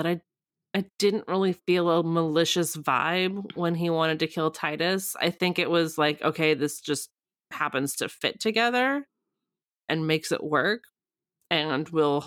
that I I didn't really feel a malicious vibe when he wanted to kill Titus. I think it was like, okay, this just happens to fit together and makes it work. And we'll